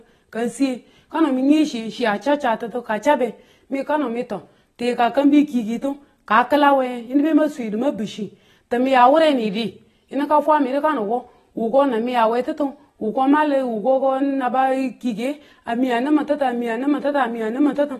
ka siye, ka nang mi yi chi a cha chatitu ka chab e mi ka no mi ti yika kambi kiiki i tun ka klawe yini man swedu man bichi ti miya wureni di yinung ka fwa medu ko wuko miya we titun wu ko mwa le wuko n naba yi kiikiye a miya niman titun, a miya niman titun, a miya niman titun,